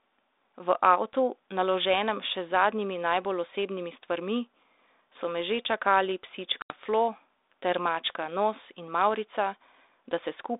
V avtu, naloženem še z zadnjimi najbolj osebnimi stvarmi, so me že čakali psička Flo ter mačka Nos in Mavrica, da se